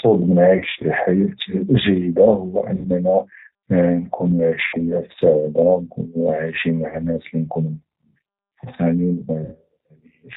من عيش حياه جيده هو اننا نكونوا عايشين السعاده نكون عايشينو مع ناس فرحانين في